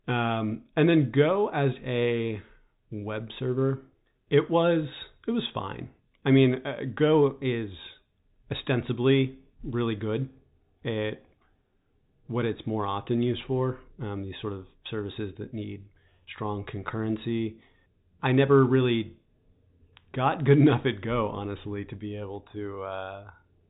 Um, and then Go as a web server, it was it was fine. I mean, uh, Go is ostensibly really good at what it's more often used for. Um, these sort of services that need strong concurrency. I never really got good enough at Go, honestly, to be able to uh,